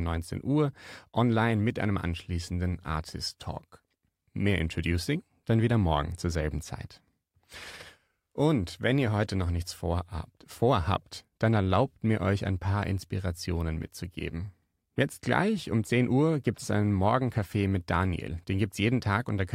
19 Uhr online mit einem anschließenden Artist Talk. Mehr Introducing dann wieder morgen zur selben Zeit. Und wenn ihr heute noch nichts vorhabt, vorhabt dann erlaubt mir euch ein paar Inspirationen mitzugeben. Jetzt gleich um 10 Uhr gibt es einen Morgencafé mit Daniel. Den gibt es jeden Tag und da